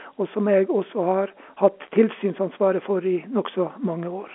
Og som jeg også har hatt tilsynsansvaret for i nokså mange år.